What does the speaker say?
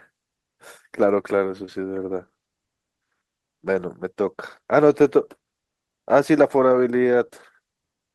Claro, claro, eso sí es verdad. Bueno, me toca. Ah, no, te toca. Ah, sí, la forabilidad.